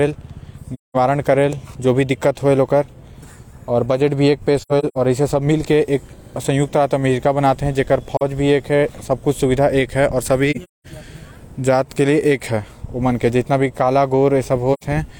भी बहुत अव्वल हे ओकर।